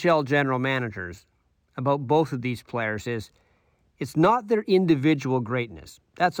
general managers about both of these players is it's not their individual greatness. That's